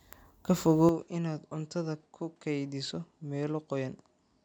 Ka fogow inaad cuntada ku kaydiso meelo qoyan.